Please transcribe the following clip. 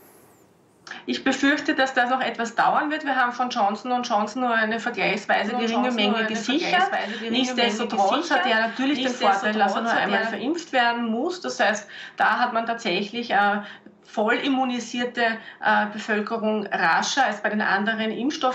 Ich befürchte, dass das noch etwas dauern wird. Wir haben von Johnson Johnson nur eine vergleichsweise geringe Menge gesichert. Nichtsdestotrotz hat er natürlich den Vorteil, dass er nur einmal verimpft werden muss. Das heißt, da hat man tatsächlich äh, voll immunisierte äh, Bevölkerung rascher als bei den anderen Impfstoffen.